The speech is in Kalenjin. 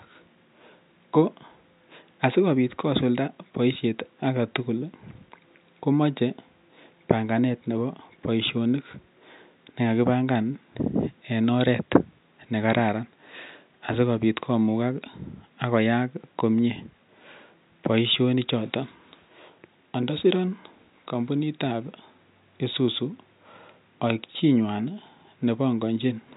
ko asikobit kosulda boisiet agetugul komoche panganet ne bo boisionik nekakipangan en oret nekararan asikobit komukak akoyaak komie boisionichoton ondosiron kampunitan Isuzu aik chinywan nepongonjin